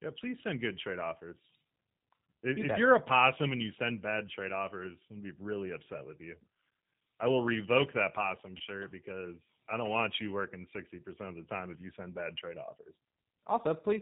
Yeah, please send good trade offers. If, you if you're a possum and you send bad trade offers, I'm gonna be really upset with you. I will revoke that possum shirt because I don't want you working 60% of the time if you send bad trade offers. Also, please